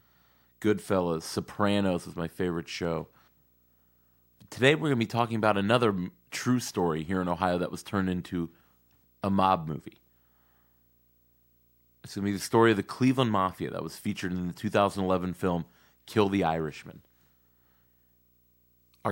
Goodfellas, Sopranos is my favorite show. But today we're going to be talking about another true story here in Ohio that was turned into a mob movie. It's going to be the story of the Cleveland Mafia that was featured in the 2011 film Kill the Irishman our